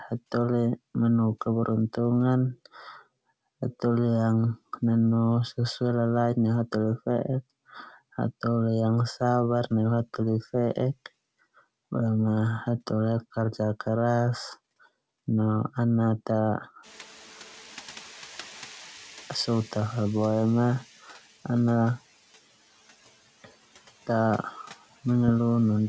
ia nanu keberuntungan hataholi yang nanu susue lain neu hataholi fe'ek, hataholi yang sabar no hataholi mankerja keras ana ta sota boema ana ta mengeluh no